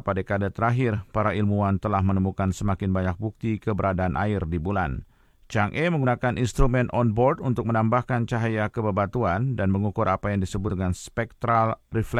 dekade terakhir, para ilmuwan telah menemukan semakin banyak bukti keberadaan air di bulan. Chang E menggunakan instrumen on-board untuk menambahkan cahaya ke bebatuan dan mengukur apa yang disebut dengan spectral